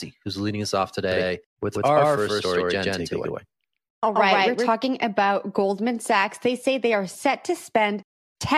who's leading us off today with our first story. Jen, take it away. All right, we're talking about Goldman Sachs. They say they are set to spend